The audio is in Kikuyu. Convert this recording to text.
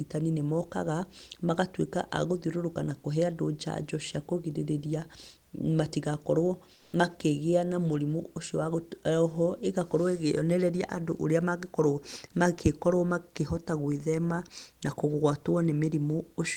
ũrigitani nĩ mokaga magatuĩka a gũthiũrũrũka na kũhe andũ njanjo cia kũrigĩrĩria matigakorwo makĩgĩa na mũrimũ ũcio wa gatema , oho ĩgakorwo ĩkĩonereria andũ ũrĩa mangĩkorwo magĩkorwo makĩhota gwĩthema na kũgwatwo nĩ mĩrimũ ũcio